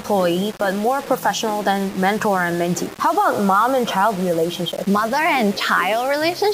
employee, but more professional than mentor and mentee. How about mom and child relationship? Mother and child relationship?